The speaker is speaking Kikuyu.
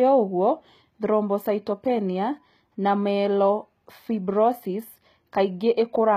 ũguo, thrombocytopenia na myelofibrosis kaingĩ ikũraga.